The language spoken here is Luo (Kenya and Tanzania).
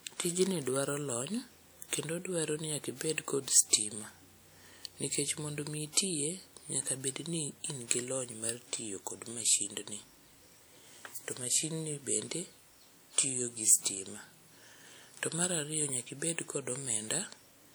Tijni dwaro lomny kendo dwaro ni nyakibed kod stima. Nikech mondo mi itiye, nyaka bedni in gi lony mar tiyo kod mashindni. To mashindni bende tiyo gi stima. To marariyo nyakibed kod omenda